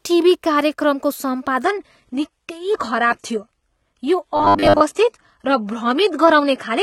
TV कार्यक्रमको सम्पादन निकै खराब थियो। यो अव्यवस्थित र भ्रमित गराउने खाले